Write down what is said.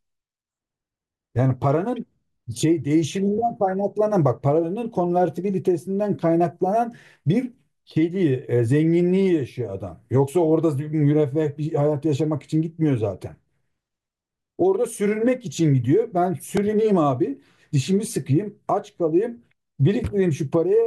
Yani paranın şey değişiminden kaynaklanan bak paranın konvertibilitesinden kaynaklanan bir şeyliği, e, zenginliği yaşıyor adam. Yoksa orada bir müreffeh bir hayat yaşamak için gitmiyor zaten. Orada sürünmek için gidiyor. Ben sürüneyim abi. Dişimi sıkayım. Aç kalayım. Biriktireyim şu parayı.